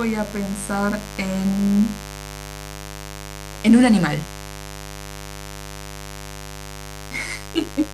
voy a pensar en, en un animal.